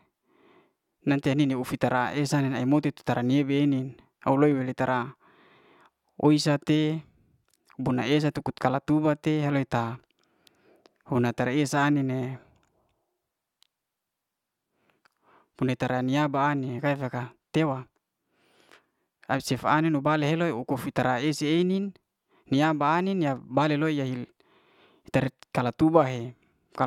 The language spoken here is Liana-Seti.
nancia ni ufi'tra esa e i muti ufi'tra ye'bieni a'loyta ewit'tra oi sa te bona esa tu'kra tu ba'te a'loyta ona tra esa ni'ne, pune'treani ra'bani re- re ka tewa a'cefa ani ni'ba nu bale eloy uku fi'tra esa eni'nin niya banin ya bale loy ya hil ter kala tuba he kala